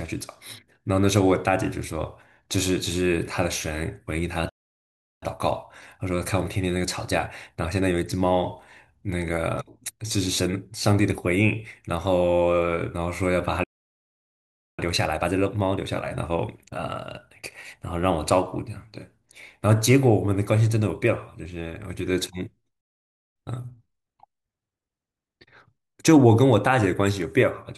去找，然后那时候我大姐就说，这是这是她的神回应她的祷告，她说看我们天天那个吵架，然后现在有一只猫，那个这是神上帝的回应，然后然后说要把它留下来，把这个猫留下来，然后呃，然后让我照顾这样，对，然后结果我们的关系真的有变好，就是我觉得从。嗯就我跟我大姐的关系有变好，就